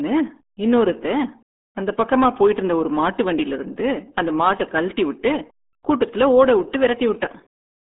இன்னொருத்த அந்த பக்கமாக போயிட்டு இருந்த ஒரு மாட்டு வண்டியிலேருந்து அந்த மாட்டை கழட்டி விட்டு கூட்டத்தில் ஓட விட்டு விரட்டி விட்டான்